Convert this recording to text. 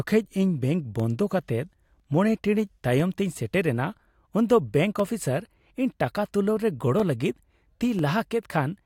ᱡᱚᱠᱷᱮᱡ ᱤᱧ ᱵᱮᱝᱠ ᱵᱚᱱᱫ ᱠᱟᱛᱮᱜ ᱕ ᱴᱤᱲᱤᱡ ᱛᱟᱭᱚᱢ ᱛᱮᱧ ᱥᱮᱴᱮᱨᱮᱱᱟ ᱩᱱᱫᱚ ᱵᱮᱝᱠ ᱚᱯᱷᱤᱥᱟᱨ ᱤᱧ ᱴᱟᱠᱟ ᱛᱩᱞᱟᱹᱣ ᱨᱮ ᱜᱚᱲᱚ ᱞᱟᱹᱜᱤᱫ ᱛᱤᱭ ᱞᱟᱦᱟ ᱠᱮᱫ ᱠᱷᱟᱱ